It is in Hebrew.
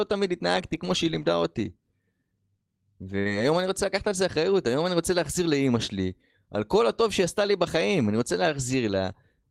תמיד התנהגתי כמו שהיא לימדה אותי. והיום אני רוצה לקחת על זה אחריות, היום אני רוצה להחזיר לאימא שלי על כל הטוב שהיא עשתה לי בחיים, אני רוצה להחזיר לה,